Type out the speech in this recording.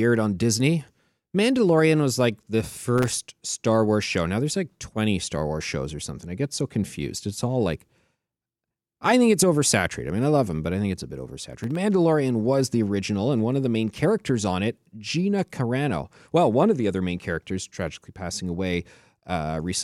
on Disney? Mandalorian was like the first Star Wars show. Now there's like 20 Star Wars shows or something. I get so confused. It's all like I think it's oversaturated. I mean, I love them, but I think it's a bit oversaturated. Mandalorian was the original, and one of the main characters on it, Gina Carano. Well, one of the other main characters, tragically passing away uh,